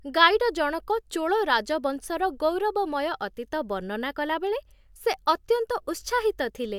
Guide ଜଣକ ଚୋଳ ରାଜବଂଶର ଗୌରବମୟ ଅତୀତ ବର୍ଣ୍ଣନା କଲାବେଳେ ସେ ଅତ୍ୟନ୍ତ ଉତ୍ସାହିତ ଥିଲେ।